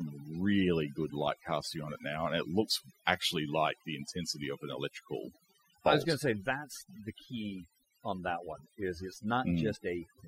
some really good light casting on it now, and it looks actually like the intensity of an electrical. Bolt. I was going to say that's the key on that one. Is it's not mm. just a